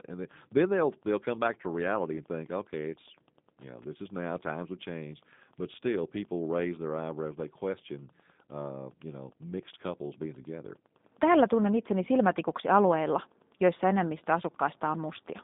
and then, then they'll they'll come back to reality and think, "Okay, it's you know this is now times have changed," but still people raise their eyebrows, they question, uh, you know, mixed couples being together. Täällä tunnen itseni silmätikuksi alueilla, joissa enemmistö asukkaista on mustia.